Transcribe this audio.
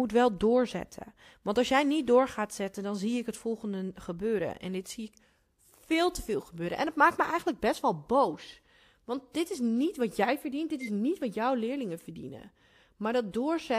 moet wel doorzetten. Want als jij niet door gaat zetten, dan zie ik het volgende gebeuren. En dit zie ik veel te veel gebeuren. En het maakt me eigenlijk best wel boos. Want dit is niet wat jij verdient. Dit is niet wat jouw leerlingen verdienen. Maar dat doorzetten